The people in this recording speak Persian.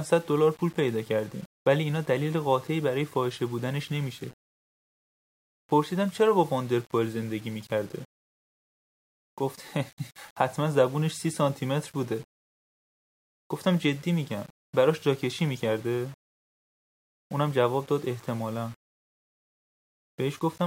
صد دلار پول پیدا کردیم ولی اینا دلیل قاطعی برای فاحشه بودنش نمیشه پرسیدم چرا با واندرپول زندگی میکرده گفت حتما زبونش سی سانتی متر بوده گفتم جدی میگم براش جاکشی میکرده؟ اونم جواب داد احتمالا بهش گفتم